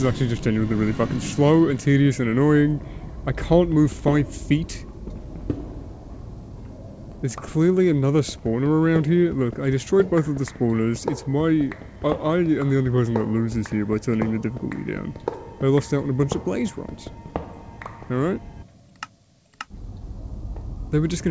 is actually just genuinely really fucking slow and tedious and annoying. I can't move five feet. There's clearly another spawner around here. Look, I destroyed both of the spawners. It's my... I, I am the only person that loses here by turning the difficulty down. I lost out on a bunch of blaze rods. Alright? They were just gonna